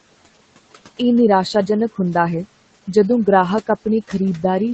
ਇਹ ਨਿਰਾਸ਼ਾਜਨਕ ਹੁੰਦਾ ਹੈ ਜਦੋਂ ਗ੍ਰਾਹਕ ਆਪਣੇ ਖ਼ਰੀਦਦਾਰੀ